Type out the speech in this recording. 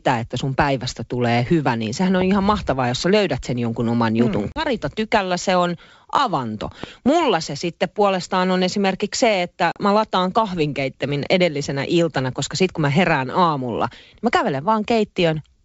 että sun päivästä tulee hyvä, niin sehän on ihan mahtavaa, jos sä löydät sen jonkun oman jutun. Mm. Karita tykällä se on avanto. Mulla se sitten puolestaan on esimerkiksi se, että mä lataan kahvinkeittämin edellisenä iltana, koska sit kun mä herään aamulla, niin mä kävelen vaan keittiön,